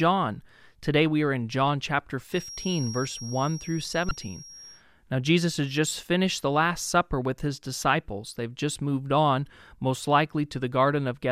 John. Today we are in John chapter 15, verse 1 through 17. Now, Jesus has just finished the Last Supper with his disciples. They've just moved on, most likely to the Garden of